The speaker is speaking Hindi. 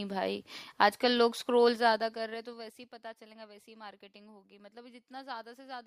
भाई आजकल लोग स्क्रॉल ज्यादा कर रहे हैं तो वैसे ही पता चलेगा वैसे ही मार्केटिंग होगी मतलब जितना ज्यादा से ज्यादा